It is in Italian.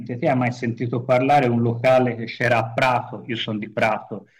ti hai mai sentito parlare di un locale che c'era a Prato, io sono di Prato,